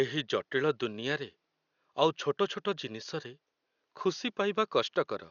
ଏହି ଜଟିଳ ଦୁନିଆରେ ଆଉ ଛୋଟ ଛୋଟ ଜିନିଷରେ ଖୁସି ପାଇବା କଷ୍ଟକର।